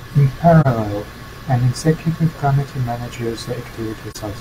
In parallel, an Executive committee manages the activities of